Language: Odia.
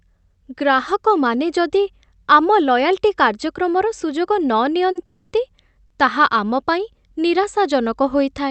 ଗ୍ରାହକମାନେ ଯଦି ଆମ ଲୟାଲ୍‌ଟି କାର୍ଯ୍ୟକ୍ରମର ସୁଯୋଗ ନ ନିଅନ୍ତି, ତାହା ଆମପାଇଁ ନିରାଶାଜନକ ହୋଇଥାଏ।